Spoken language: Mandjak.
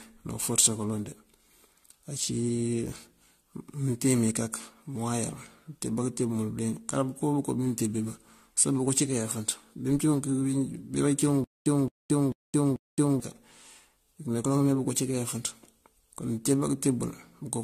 ná uforësa kaloŋ de. ací mëntin mí kak mënwayar mëntíb bá këtíb bul bëliyëng. Kara bëko o bëko bí mëntíb bëbiba soŋ bëko cí kayeefënţ bí bací wuŋ këmee kaloŋ bëko cí kayeefënţ. Kon mëntíb bá këtíb bul bëko